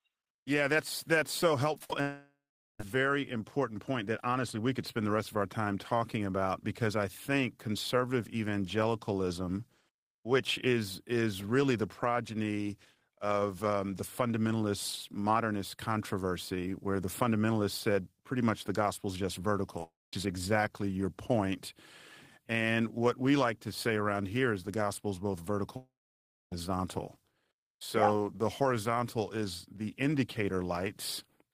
Yeah, that's that's so helpful and very important point that honestly we could spend the rest of our time talking about because I think conservative evangelicalism which is is really the progeny of um, the fundamentalist modernist controversy, where the fundamentalists said pretty much the gospel is just vertical, is exactly your point. And what we like to say around here is the gospel is both vertical horizontal. So yeah. the horizontal is the indicator lights